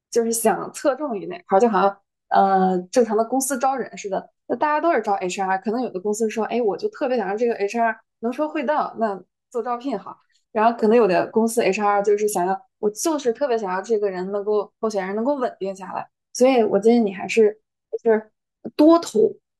就是想侧重于哪块儿，就好像呃正常的公司招人似的，那大家都是招 HR，可能有的公司说，哎，我就特别想让这个 HR 能说会道，那做招聘好。然后可能有的公司 HR 就是想要，我就是特别想要这个人能够候选人能够稳定下来，所以我建议你还是就是多投，